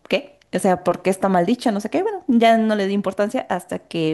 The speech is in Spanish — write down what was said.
¿qué? O sea, ¿por qué está mal dicha? No sé qué, bueno, ya no le di importancia hasta que